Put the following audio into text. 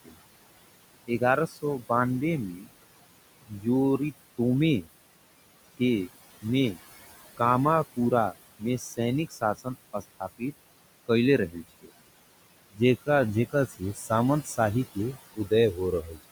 छे। उन्नीस सौ बॉन्बे में यूरी तोमें ने सगा कुरा। में सैनिक शासन स्थापित करेल रहे छे। जेकर से सामंत सही के उदय हुए रहेल छे।